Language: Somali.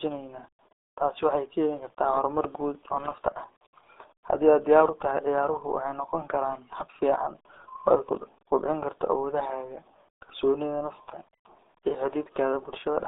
xoojinaynaa. Taasina waxay keeni kartaa horumar guud oo nafta ah. Haddii aad diyaar u tahay, ciyaaruhu waxay noqon karaan hab fiican oo aad ku kobcin karto awoodahaaga, kalsoonida nafta, iyo xidhiidhkaaga bulshada